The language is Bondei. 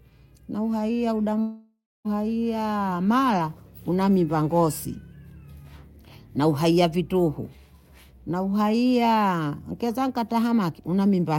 Nauhaiya udamuhunga, nauhaiya mara unamimbangosi, nauhaiya vituhu, nauhaiya ungeza nkatahama unamimbafye,